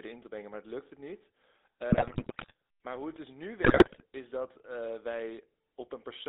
in te brengen, maar het lukt het niet. Ehm, maar hoe het dus nu werkt, is dat eh, wij op een